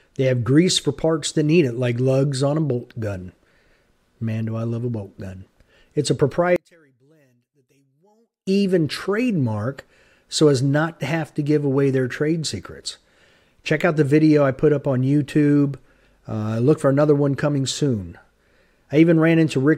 They have grease for parts that need it, like lugs on a bolt gun. Man, do I love a bolt gun. It's a proprietary blend that they won't even trademark so as not to have to give away their trade secrets. Check out the video I put up on YouTube. Uh, look for another one coming soon. I even ran into Rick